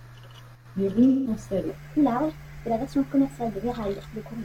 Les roues celles, plus larges, de la version commerciale de l'Herald, le Courier.